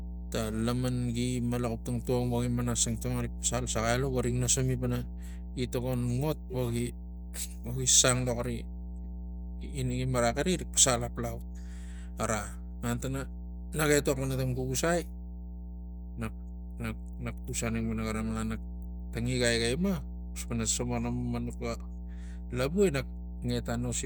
Ta laman gi malaxup tangtong vo gi manas tangtong erik pasal saxai alu vorik nasami pana ga tokon ot vogi vogi sang lo xari vogi maraxaniri rik pasal apalau. Ara malan tana naga etok pana ta vuvusai nak- nak- nak xus aneng manmanux ga labu enak ngeta nosi